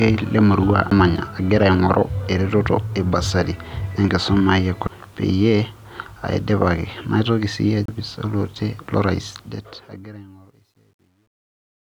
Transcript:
le emurua namanya agira aing'oru eretoto ebasari enkisuma ai e peyie aidipaki. Naitoki sii enkopis oloti lorais det agira aing'oru esiai peyie